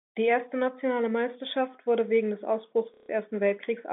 Die erste nationale Meisterschaft wurde wegen des Ausbruchs Ersten Weltkriegs